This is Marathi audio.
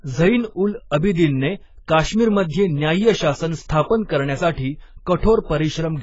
झैन उल अबिदिनने काश्मीरमध्ये न्याय्य शासन स्थापन करण्यासाठी कठोर परिश्रम